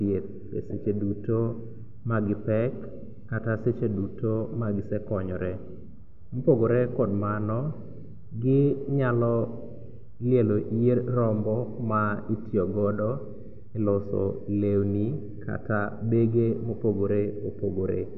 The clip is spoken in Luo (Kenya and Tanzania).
thieth e seche duto ma gipek kata seche duto ma gisekonyore. Mopogore kod mano, ginyalo lielo yier rombo ma itiyogodo e loso leuni kata bege mopogore opogore.